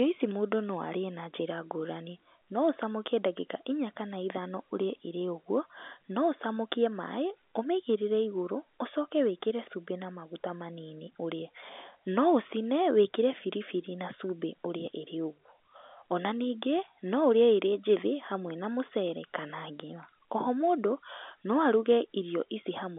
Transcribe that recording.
ici mũndũ no arĩe na njĩra ngũrani. No ũcamũkie ndagĩka inya kana ithano ũrĩe irĩ ũgo, no ũcamũkie maĩ, ũmĩigĩrĩre igũrũ ũcoke wĩkĩre cuumbĩ na maguta manini ũrĩe. No ũcine wĩkĩre biribiri na cumbĩ ũrie ĩrĩ ũguo. Ona ningĩ, no ũrĩe ĩrĩ njĩthĩ hamwe na mũcere kana ngima. Oho mũndũ no aruge irio ici hamwe